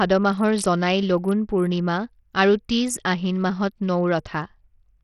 ভাদ মাহৰ জনাই লগুণ পূৰ্ণিমা আৰু তীজ আহিন মাহত নউৰথা